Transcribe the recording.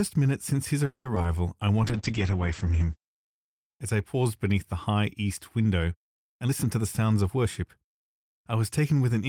minute since his arrival, I wanted to get away from him as I paused beneath the high east window and listened to the sounds of worship. I was taken with an